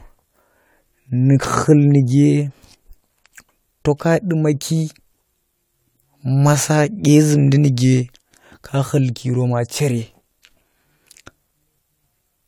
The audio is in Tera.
nu khul nuke to ka dumaki maasa dyezumdi nuke ka khult kiro mo chere.